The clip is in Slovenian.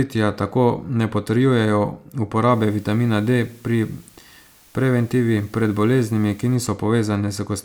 tako ne potrjujejo uporabe vitamina D pri preventivi pred boleznimi, ki niso povezane s